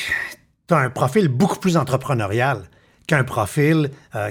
tu as un profil beaucoup plus entrepreneurial qu'un profil, euh,